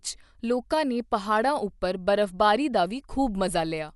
'ਚ ਲੋਕਾਂ ਨੇ ਪਹਾੜਾਂ ਉੱਪਰ ਬਰਫ਼ਬਾਰੀ ਦਾ ਵੀ ਖੂਬ ਮਜ਼ਾ ਲਿਆ।